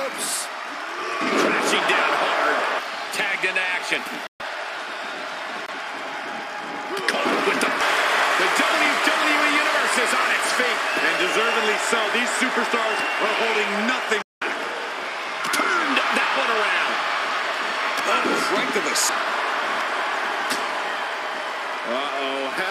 Crashing down hard. Tagged into action. so, these superstars are holding nothing back. Turned that one around. Oh, right to the... Uh-oh,